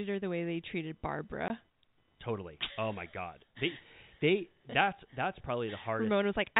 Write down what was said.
her the way they treated Barbara. Totally. Oh my god. They they that's that's probably the hardest. Ramona was like, I